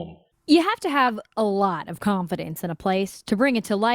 You have to have a lot of confidence in a place to bring it to life